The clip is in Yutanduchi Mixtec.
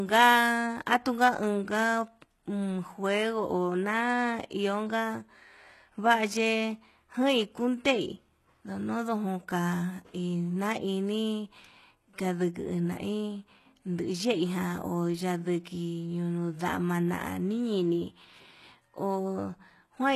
unka, atuga unnga ho juego ho na ionka valle njuin kundei ndono ndonoka una ini, kaduku una iin nuyeika onayuki yunu ndamana nini ho njuain